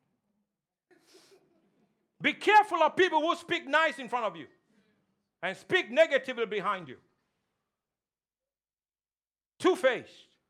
Be careful of people who speak nice in front of you and speak negatively behind you. Two faced.